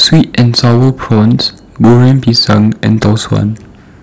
Sweet and Sour Prawns Goreng Pisang and Tau Suan